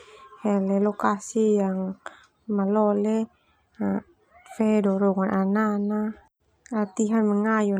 hele lokasi yang malole, feh dorongan anana, latihan mengayun